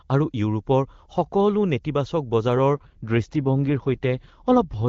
আৰু ইউৰোপৰ সকলো নেতিবাচক বজাৰৰ দৃষ্টিভংগীৰ সৈতে অলপ